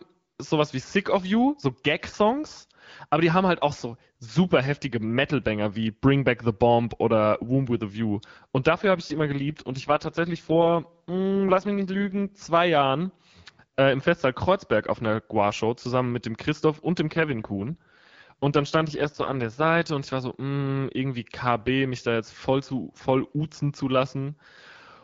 sowas wie Sick of You, so Gag-Songs. Aber die haben halt auch so super heftige Metal-Banger wie Bring Back the Bomb oder Womb with a View. Und dafür habe ich die immer geliebt. Und ich war tatsächlich vor, mh, hm, lass mich nicht lügen, zwei Jahren äh, im Festsaal Kreuzberg auf einer Guar-Show zusammen mit dem Christoph und dem Kevin Kuhn. Und dann stand ich erst so an der Seite und ich war so, mh, mm, irgendwie KB, mich da jetzt voll zu, voll uzen zu lassen.